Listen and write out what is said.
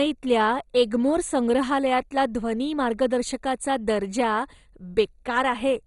चेन्नईतल्या एग्मोर संग्रहालयातला ध्वनी मार्गदर्शकाचा दर्जा बेकार आहे.